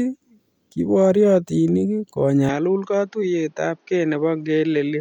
kiboriotinik konyalul katuiyeyabkei nebo ngelelik